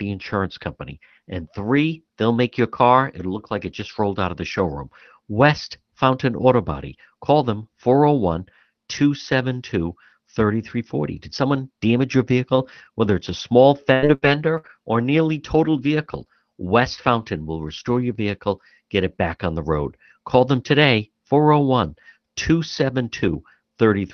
the insurance company. And three, they'll make your car, it'll look like it just rolled out of the showroom. West Fountain Auto Body. Call them 401 272 3340. Did someone damage your vehicle? Whether it's a small fender bender or nearly total vehicle, West Fountain will restore your vehicle, get it back on the road. Call them today, 401 272